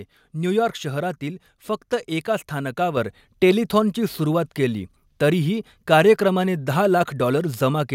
New York शहरातील फक्त एका स्थानकावर टेलिथॉनची सुरुवात केली, तरीही कार्यक्रमाने दहा लाख डॉलर जमा